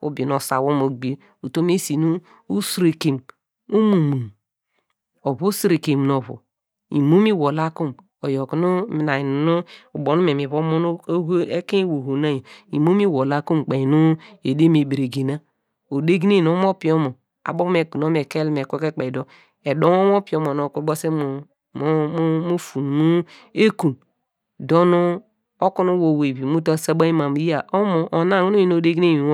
ubi nu osawo mo gbiye, utom esi nu usirekem omo munu, ovu osireke munu ovu, imomi wol la kom, oyor kunu mina lnum nu, ubo nu me miva mon oho ekein wey oho na yaw, imom mi wol la kom kpe nu ede nu beregena, odegne nu omo- pinyi omo abo okunu ekel me kwe kwe kpe dor edoinwu omopinyi omo nu obese mo, mo. mo fun mu ekun dor nu okunu wor owey vivi mu ta sabainyi mam mu iya omo ona okunu oyin odegne lnwinwo